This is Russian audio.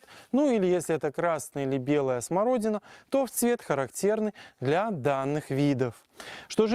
ну или если это красная или белая смородина, то в цвет характерный для данных видов. Что же